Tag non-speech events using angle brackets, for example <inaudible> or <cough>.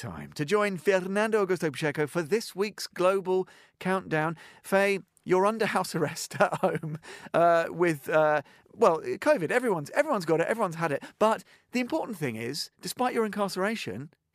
time to join Fernando Augusto Pacheco for this week's global countdown. Faye, you're under house arrest <laughs> at home uh, with uh, well covid everyone's everyone's got it everyone's had it but the important thing is despite your incarceration